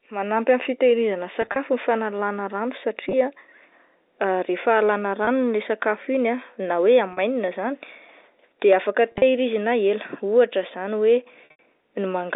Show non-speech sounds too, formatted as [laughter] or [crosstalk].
Manampy amin'ny fitahirizana sakafo ny fanalana rano satria [hesitation] rehefa alana ranony ilay sakafo iny na hoe amainina izany [noise] de afaka tehieizina ela ohatra izany hoe ny